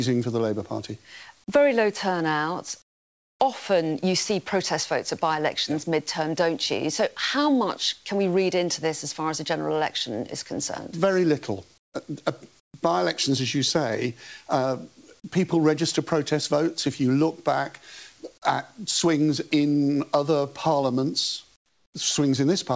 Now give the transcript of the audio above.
for the Labour Party. Very low turnout often you see protest votes at by-elections yeah. midterm, don't you? So how much can we read into this as far as a general election is concerned? Very little. Uh, uh, by-elections, as you say, uh, people register protest votes. If you look back at swings in other parliaments, swings in this